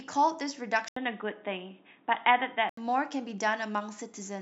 called this reduction a good thing but added that more can be done among citizens